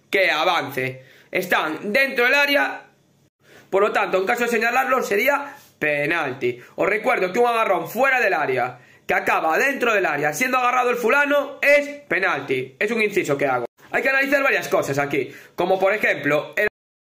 que avance. Están dentro del área, por lo tanto, en caso de señalarlo sería penalti. Os recuerdo que un agarrón fuera del área que acaba dentro del área siendo agarrado el fulano es penalti. Es un inciso que hago. Hay que analizar varias cosas aquí, como por ejemplo, el